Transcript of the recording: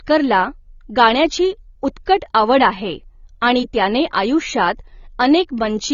जाटकरला गाण्याची उत्कट आवड आहे आणि त्याने आयुष्यात अनेक मंचीय